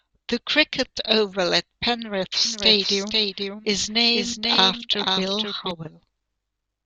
The Cricket oval at Penrith Stadium is named after Bill Howell.